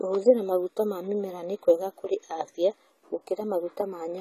Kũhũthĩra maguta ma mĩmera nĩ kwega kũrĩ afiagũkĩra maguta ma